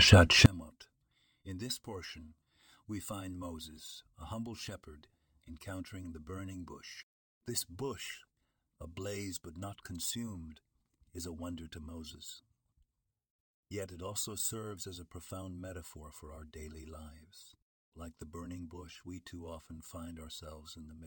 Parashat Shemot. In this portion, we find Moses, a humble shepherd, encountering the burning bush. This bush, ablaze but not consumed, is a wonder to Moses. Yet it also serves as a profound metaphor for our daily lives. Like the burning bush, we too often find ourselves in the